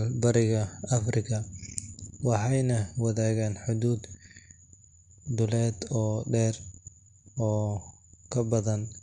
Bariga Afrika, waxayna wadaagaan xuduud dhuleed oo dheer oo ka badan